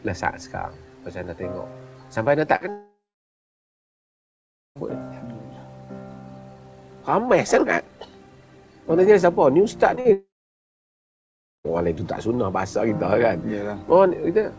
lah saat sekarang pasal anda tengok sampai anda tak sebut ni ramai sangat Orang tanya siapa? New start ni orang lain tu tak sunnah bahasa kita ah, kan. Oh kita